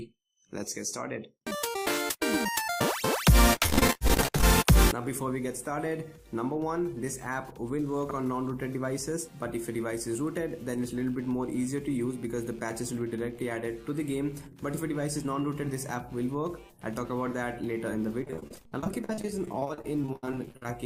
Let's get started. Now before we get started, number one, this app will work on non-rooted devices, but if your device is rooted, then it's a little bit more easier to use because the patches will be directly added to the game. But if your device is non-rooted, this app will work. I'll talk about that later in the video. Now Lucky Patch is an all-in-one cracking